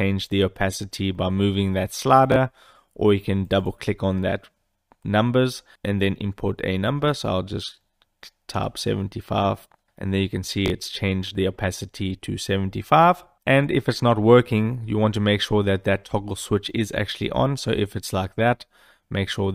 change the opacity by moving that slider or you can double click on that numbers and then import a number so I'll just type 75 and there you can see it's changed the opacity to 75 and if it's not working you want to make sure that that toggle switch is actually on so if it's like that make sure